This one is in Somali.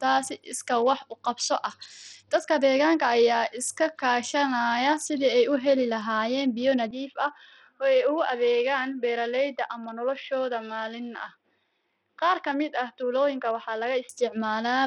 si iska wax u qabso ah. Dadka adeegaanka ayaa iska kaashanaya sideey u heli lahaayen biyo nadiif ah oo eey u aadeegaan beeralayda ama noloshoda maalin ah. Qaarka mid ah tuuloyinka waxaa laga isticmaalaa